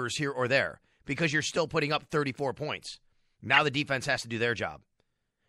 here or there because you're still putting up 34 points. Now the defense has to do their job.